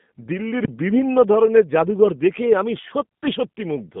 দিল্লির বিভিন্ন ধরনের জাদুঘর দেখে আমি সত্যি সত্যি মুগ্ধ!